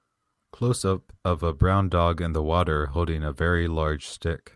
closeup of a brown dog in the water holding a very large stick.